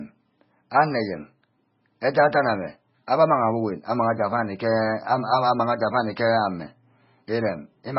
anor ayen adah-dam ame abha amang awu wem amang aje avani ke abha amangi aje avani ke ame, irem